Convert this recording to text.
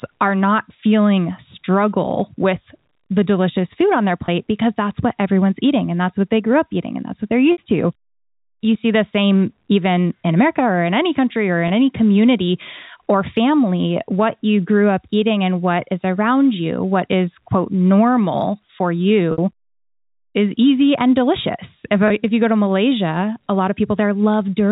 are not feeling struggle with the delicious food on their plate because that's what everyone's eating and that's what they grew up eating and that's what they're used to. You see the same even in America or in any country or in any community or family, what you grew up eating and what is around you, what is quote normal for you is easy and delicious. If, I, if you go to Malaysia, a lot of people there love